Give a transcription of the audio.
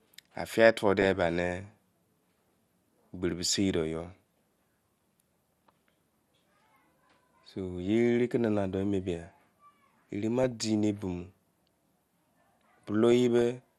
fia duo deh ya bah, gberi sei deh so, erema ke nana to hn bia enen ma tini be